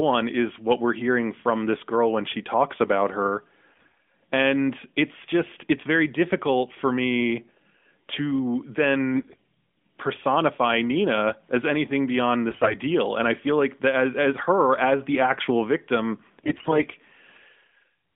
on is what we're hearing from this girl when she talks about her. And it's just it's very difficult for me to then personify Nina as anything beyond this ideal. And I feel like that as as her as the actual victim, it's like